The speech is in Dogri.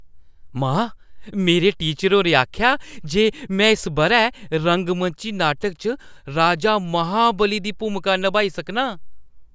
मां, मेरे टीचर होरें आखेआ जे में इस बʼरै रंगमंची नाटक च राजा महाबली दी भूमिका नभाई सकनां।